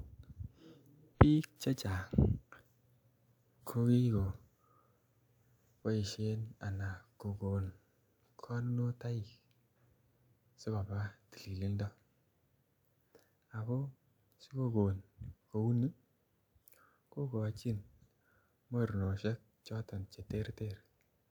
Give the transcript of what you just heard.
piik che chang' ko kikopaishen anan kokol konunotoik si koba tililindo. Ako si kokon kou ni ,kokachin mornoshek choton che terter